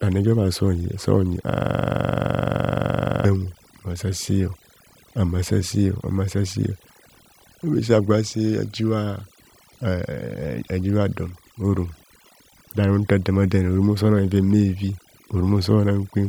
Rane ja obhazi onyi sonyi ara damo mma amase ama sase ntagwase ajibha eeh aji bhadon orom bha. nta dama damne oroms so ro namevi orom